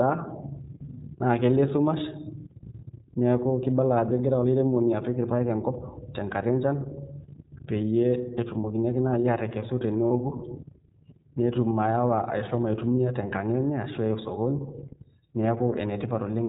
endaa, naa kelo esumash, neeku kibala ajo egira olairemoni apik irpaek enkop tenkata enchan, peyie etumokini ake nai atekesu teneoku, netum ayawa ashomo aitumia tenkang enye ashu eya osokoni, neeku enetipat oleng